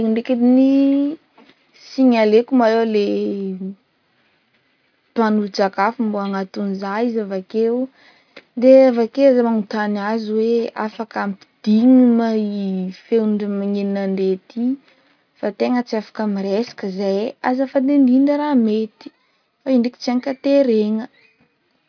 regny ndraiky ediny, signaleko malô le mpanolo-tsakafo mbô hagnatony zaho izy avakeo de avake za magnotany azy hoe afaka ampidignina ma i feon-draha manonan'andre ty, fa tegna tsy afaka miresaka zahay, azafady ndrindra raha mety fa izy igny ndraiky tsy ankateregna,